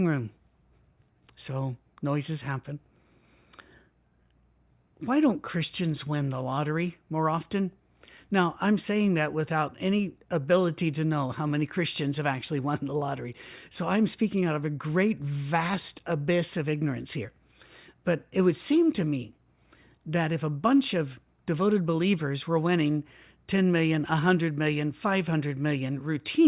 room. So noises happen. Why don't Christians win the lottery more often? Now, I'm saying that without any ability to know how many Christians have actually won the lottery. So I'm speaking out of a great, vast abyss of ignorance here. But it would seem to me that if a bunch of devoted believers were winning 10 million, 100 million, 500 million routinely,